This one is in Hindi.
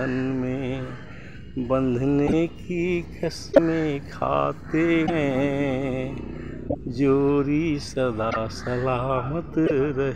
में बंधने की कस्में खाते हैं जोरी सदा सलामत